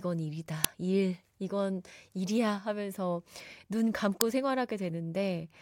이건 일이다. 일. 이건 일이야 하면서 눈 감고 생활하게 되는데